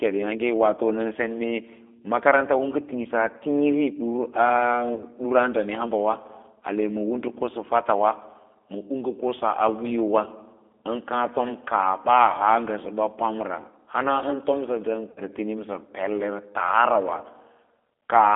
yage watau na sen mee makaranta u nga tiisa tiiri daraa, dani hanbawa ale ma u nda kosa fellwa ma u kosaa wiiyo wa an kaa tom kaa baa haa ngasaba pamra hana an tomsa ndan kar tiramsa pelr nda taara wa kaa